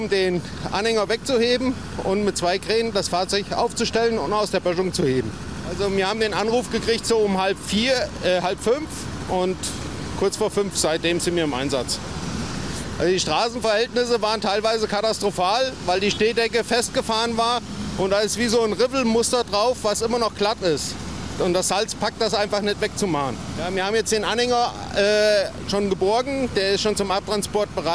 den Anhänger wegzuheben und mit zwei Kränen das Fahrzeug aufzustellen und aus der Böschung zu heben. Also wir haben den Anruf gekriegt so um halb vier, äh, halb fünf und kurz vor fünf seitdem sind wir im Einsatz. Also die Straßenverhältnisse waren teilweise katastrophal, weil die Stehdecke festgefahren war und da ist wie so ein Rivelmuster drauf, was immer noch glatt ist. Und das Salz packt das einfach nicht wegzumachen. Ja, wir haben jetzt den Anhänger äh, schon geborgen, der ist schon zum Abtransport bereit.